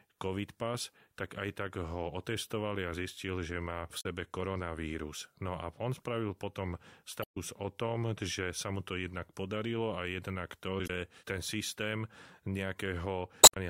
COVID pas, tak aj tak ho otestovali a zistil, že má v sebe koronavírus. No a on spravil potom status o tom, že sa mu to jednak podarilo a jednak to, že ten systém nejakého pridelovania